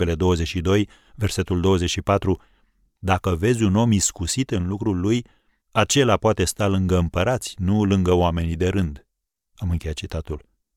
22, versetul 24, Dacă vezi un om iscusit în lucrul lui, acela poate sta lângă împărați, nu lângă oamenii de rând. Am încheiat citatul.